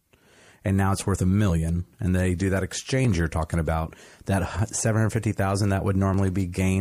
and now it's worth a million and they do that exchange you're talking about, that 750,000 that would normally be gain